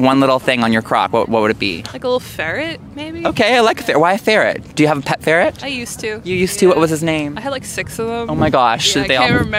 one little thing on your crock, what, what would it be? Like a little ferret, maybe? Okay, I like a ferret. Why a ferret? Do you have a pet ferret? I used to. You used to? What was his name? I had like six of them. Oh my gosh. Yeah, I can't all... remember.